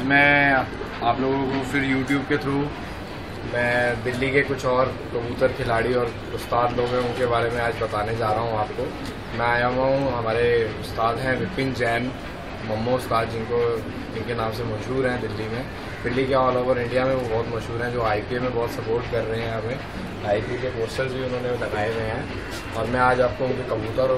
मैं आप लोगों को फिर यूट्यूब के थ्रू मैं दिल्ली के कुछ और कबूतर खिलाड़ी और उस्ताद लोग हैं उनके बारे में आज बताने जा रहा हूँ आपको मैं आया हुआ हूँ हमारे उस्ताद हैं विपिन जैन मम्मो उस्ताद जिनको जिनके नाम से मशहूर हैं दिल्ली में दिल्ली के ऑल ओवर इंडिया में वो बहुत मशहूर हैं जो आई में बहुत सपोर्ट कर रहे हैं हमें आई के पोस्टर्स भी उन्होंने लगाए हुए हैं और मैं आज आपको उनके कबूतर और